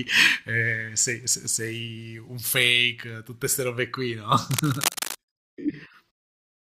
eh, sei, sei, un fake, tutte queste robe qui, no?